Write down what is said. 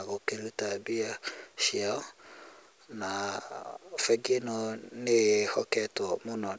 gũkĩruta mbia ciao na bengi ĩno nĩ ĩhoketwo mũno